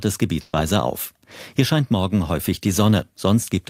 es gebietsweise auf. Hier scheint morgen häufig die Sonne, sonst gibt